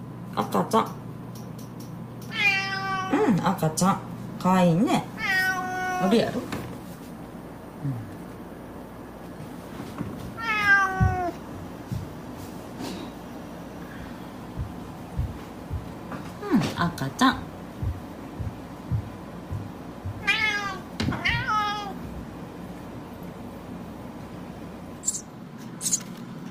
赤ちゃんうん赤ちゃんかわいいねあるやろ、うん、うん、赤ちゃん